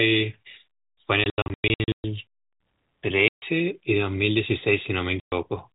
ahí, fue en el dos mil trece y 2016 si no me equivoco.